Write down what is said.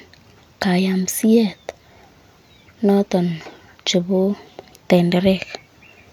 kayamsiet choton chebo tenderek